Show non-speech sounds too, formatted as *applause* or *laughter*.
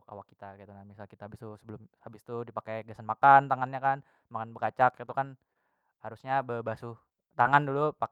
awak kita ketu na misal kita *unintelligible* sebelum habis tu dipakai gasan makan tangannya kan makan bekacak ketu kan harusnya bebasuh tangan dulu pakai